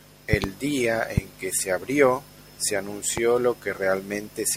El día en que se abrió, se anunció lo que realmente